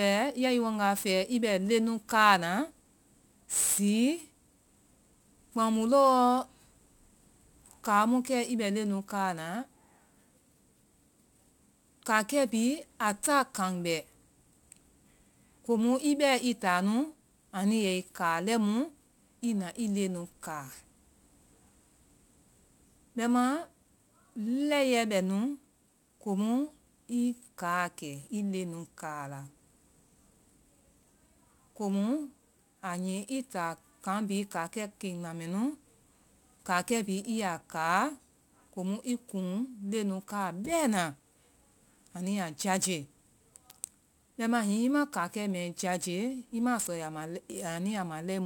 wɛ, ya ii waŋga fɛ ii bɛ leŋnu kaa na. Zii kpaŋmu lɔ kaŋ mu kɛ ii bɛ leŋnu kaa na. Kaakɛ bi, a ta kaŋ bɛ. Komu ii bɛ ii taa nu. Anu yɛi kaa lɛimu, ii na ii leŋnu kaa. Bɛma lɛi yɛ bɛ nu komu ii kaakɛ, ii leŋnu kaa la. Komu a nyii ii ta kaŋ bi, kaakɛ keŋna mɛnu. Kaakɛ bi ii ya kaa, komu ii kuŋ leŋnu kaa bɛna. Anu ya jaje. Bɛma hiŋi ii ma kaakɛ mɛ jaje, ii ma sɔ a ya ma-anu ya ma lɛimu,